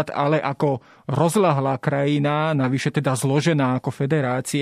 ale ako rozlahlá krajina, navyše teda zložená ako federácia,